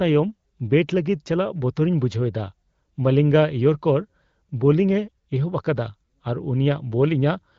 ᱛᱟᱭᱚᱢ ᱵᱮᱴ ᱞᱟᱹᱜᱤᱫ ᱪᱟᱞᱟᱜ ᱵᱚᱛᱚᱨᱤᱧ ᱵᱩᱡᱷᱟᱹᱣᱮᱫᱟ ᱾ ᱢᱟᱞᱤᱝᱜᱟ ᱤᱭᱚᱨᱠᱟᱨ ᱵᱳᱞᱤᱝ ᱮ ᱮᱦᱚᱯ ᱟᱠᱟᱫᱟ ᱟᱨ ᱩᱱᱤᱭᱟᱜ ᱵᱚᱞ ᱤᱧᱟᱜ